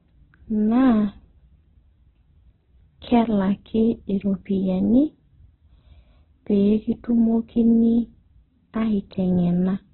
naa kelaki iropiyiani pee kitumokini aiteng'ena.